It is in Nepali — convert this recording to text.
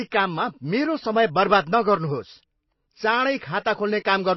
काममा मेरो समय बर्बाद नगर्नुहोस्। चाँडै खाता खोल्ने काम